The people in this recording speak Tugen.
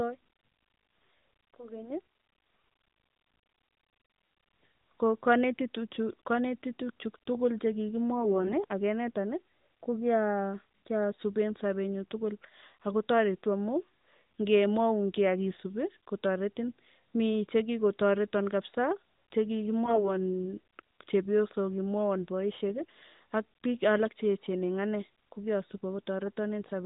ko keny, ko kanetitu chu kanenituk chuk tukul chikikimwaywani akenetan kokyakyasup eng' sapet nyu tukul, ako taretu amu ng'emwaun kei akisup, kotaretin, mi chekikotareton kapsa chekikimwaywan chepyosok kimwaywan paishek ak oiik alak che echen ing ane ako kyasup ako tareton eng' sapet